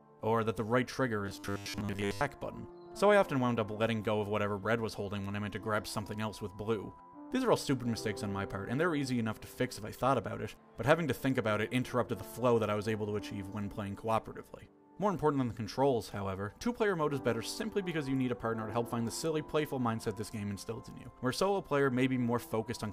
or that the right trigger is traditionally the attack button, so I often wound up letting go of whatever red was holding when I meant to grab something else with blue. These are all stupid mistakes on my part, and they're easy enough to fix if I thought about it, but having to think about it interrupted the flow that I was able to achieve when playing cooperatively. More important than the controls, however, two-player mode is better simply because you need a partner to help find the silly, playful mindset this game instills in you. Where solo player may be more focused on